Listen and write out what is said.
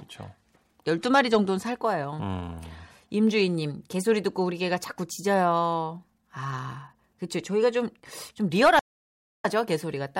한그렇 12마리 정도는 살 거예요. 음. 임주희님, 개소리 듣고 우리 개가 자꾸 짖어요. 아, 그쵸. 저희가 좀, 좀 리얼하죠, 개소리가